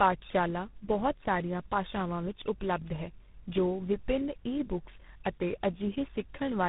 ਪਾਠਸ਼ਾਲਾ ਬਹੁਤ ਸਾਰੀਆਂ ਭਾਸ਼ਾਵਾਂ ਵਿੱਚ ਉਪਲਬਧ ਹੈ, ਜੋ ਵਿਭਿੰਨ ਈ ਬੁੱਕਸ ਅਤੇ ਅਜਿਹੀ ਸਿੱਖਣ